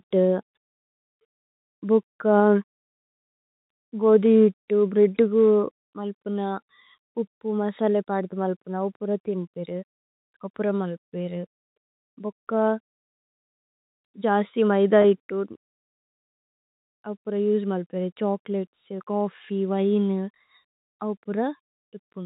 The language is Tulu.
ഭുക്ക് ഗോദിത്, ബ്രേഅദ് ഗു മല്പുന। ഉപ്പു മസലേ പദിനു മല്പുന। ഉപുര തിന്ദു പേരി। ഉപുര മല്പ്പേരി। ഭുക്ക് ജസി മൈദ ഇതുന്। ഉപുര ഉസേ മല്പേരേ। Chocolates, coffee, wine. ഉപുര ഉപുന്।